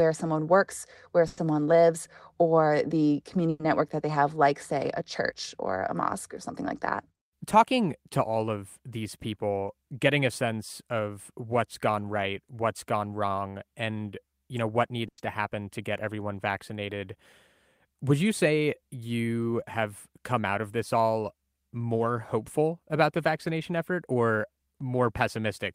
someone works, where someone lives, or the community network that they have, like, say, a church or a mosque or something like that. Talking to all of these people, getting a sense of what's gone right, what's gone wrong, and you know what needs to happen to get everyone vaccinated. Would you say you have come out of this all more hopeful about the vaccination effort or more pessimistic